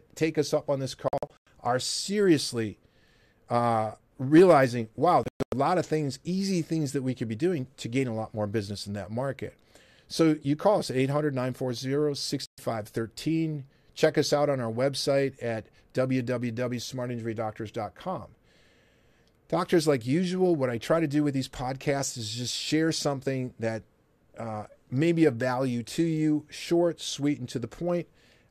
that take us up on this call are seriously uh, realizing, wow, there's a lot of things, easy things that we could be doing to gain a lot more business in that market. So you call us at 800 940 6513. Check us out on our website at www.smartinjurydoctors.com. Doctors, like usual, what I try to do with these podcasts is just share something that uh, may be of value to you, short, sweet, and to the point.